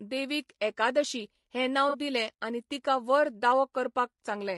देवीक 'एकादशी' हें नांव दिलें आनी तिका वर दावो करपाक सांगलें.